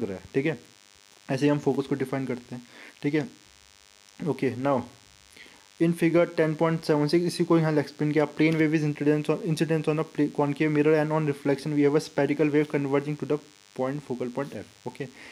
रहा है ठीक है ऐसे ही हम फोकस को डिफाइन करते हैं ठीक है okay now in figure ten point seven six इसी को यहाँ एक्सप्लेन किया plane wave is incidence incidence on a concave mirror and on reflection we have a spherical wave converging to the point focal point F okay